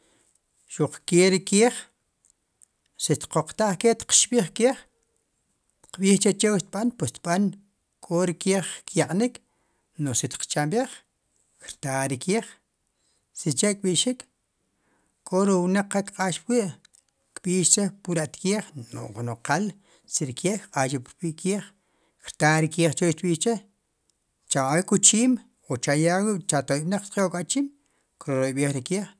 xuq ke re kej si tq'otaj txib'ij kej tb'ichre che wu xbán pues xtb'an kjori kej kyaqnik nu' si tchamb'ej krta ri kej sicha kpixik kori wn'aq qa kq'ax pwi xb'ix chire pur at kej nu' qal si re kej kq'axre pur wi kej kirta ri kej che wu xb'x chire' cha ma b' ik wu chim cha ya awib' o katoybnaq xyok wua chin kroy ri kej